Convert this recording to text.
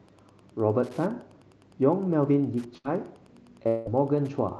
Robert Tan Yong Melvin Yik Chye Morgan Chua